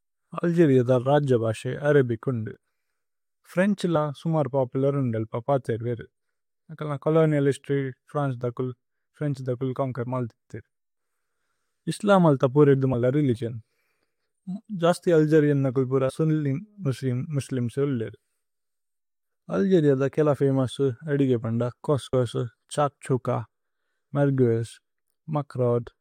Algeria ദ രജബസേ Arabic ഉന്ദു। ഫ്രേന്ഛ് സുമര് പോപുലര് ഉന്ദല്പ, പതേര് വേരു। അകല് ന കോലോനിഅല് ഹിസ്തോര്യ്, ഫ്രന്ചേ ദ കുല്, ഫ്രേന്ഛ് ദ കുല് കോന്കര് മല്ദിത് തേരു। ഇസ്ലമ് അല്ത പോരേദ്ദുമ് അല്ല രേലിഗിഓന്। ജസ്തി അല്ഗേരിഅന്ന കുല് പുര സുനിലിമ് മുസ്ലിമ്സ് വില്ലേര്। അല്ഗേരിഅ ദ കേല ഫമോഉസ് അദിഗേ പന്ദ, കോസ്-കോസ്, ഛത്-ഛോക, മേര്ഗുഏജ്, മക്രോദ്,